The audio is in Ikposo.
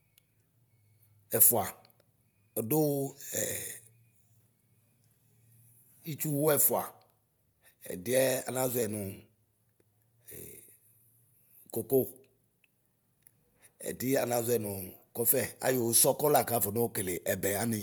Ɛfua ɛduu ɛ itsuwu ɛfua, ɛdiɛ anaʒɔɛ nu ee koko ɛdi anaʒɔ nu kɔfɛ ayu usɔkɔla kafonoo kelee ɛbɛ ani,